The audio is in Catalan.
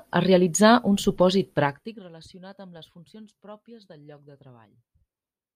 a realitzar un supòsit pràctic relacionat amb les funcions pròpies del lloc de treball.